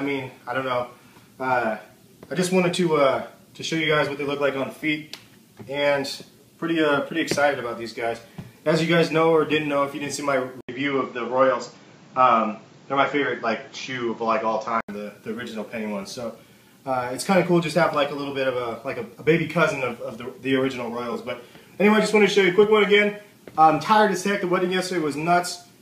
mean, I don't know. Uh, I just wanted to uh, to show you guys what they look like on feet. And pretty, uh, pretty excited about these guys. As you guys know or didn't know, if you didn't see my review of the Royals, um, they're my favorite like shoe of like all time, the, the original penny ones. So uh, it's kind of cool just to have like a little bit of a like a, a baby cousin of, of the, the, original Royals. But anyway, I just wanted to show you a quick one again. I'm tired as heck. The wedding yesterday was nuts,